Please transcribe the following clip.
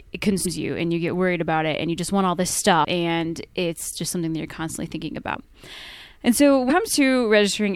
it consumes you and you get worried about it and you just want all this stuff and it's just something that you're constantly thinking about. And so when comes to registering